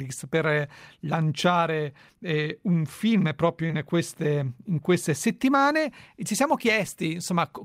per eh, lanciare eh, un film proprio in queste, in queste, settimane e ci siamo chiesti insomma